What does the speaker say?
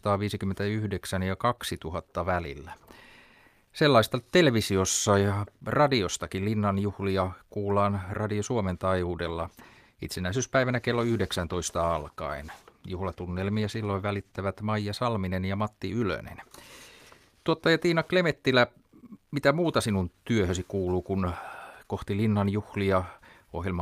1959 ja 2000 välillä. Sellaista televisiossa ja radiostakin Linnan juhlia kuullaan Radio Suomen taajuudella itsenäisyyspäivänä kello 19 alkaen. Juhlatunnelmia silloin välittävät Maija Salminen ja Matti Ylönen. Tuottaja Tiina Klemettilä, mitä muuta sinun työhösi kuuluu, kun kohti linnan juhlia ohjelman